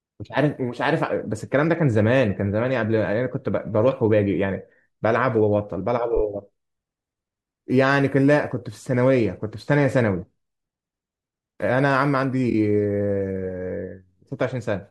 مش عارف مش عارف ع- بس الكلام ده كان زمان كان زمان يعني قبل يعني انا كنت ب- بروح وباجي يعني بلعب وببطل بلعب وببطل يعني كان لا كنت في الثانويه كنت في ثانيه ثانوي انا يا عم عندي آه، 26 سنه